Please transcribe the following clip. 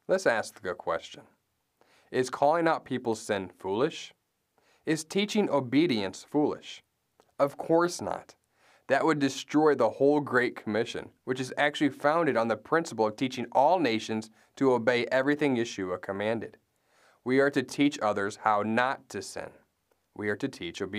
let's ask the question Is calling out people's sin foolish? Is teaching obedience foolish? Of course not. That would destroy the whole Great Commission, which is actually founded on the principle of teaching all nations to obey everything Yeshua commanded. We are to teach others how not to sin. We are to teach